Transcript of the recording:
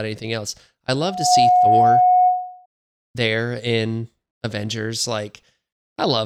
anything else. I love to see Thor there in Avengers. Like, I love